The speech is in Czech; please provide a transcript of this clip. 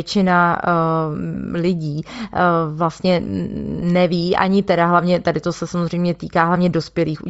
většina lidí vlastně neví, ani teda hlavně tady to se samozřejmě hodně týká hlavně dospělých. U